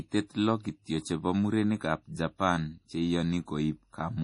Kaitet 6 kityo chebo murenik ab Japan cheyani koib